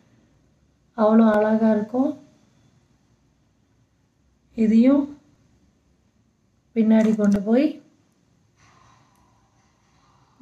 அவ்வளோ அழகாக இருக்கும் இதையும் பின்னாடி கொண்டு போய்